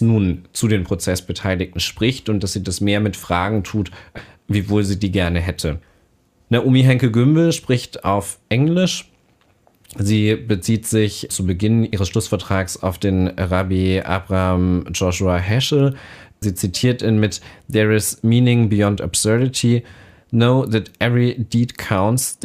nun zu den Prozessbeteiligten spricht und dass sie das mehr mit Fragen tut wiewohl sie die gerne hätte. Naomi Henke-Gümbel spricht auf Englisch. Sie bezieht sich zu Beginn ihres Schlussvertrags auf den Rabbi Abraham Joshua Heschel. Sie zitiert ihn mit There is meaning beyond absurdity. Know that every deed counts,